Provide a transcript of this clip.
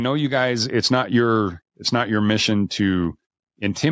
know you guys it's not your it's not your mission to intimidate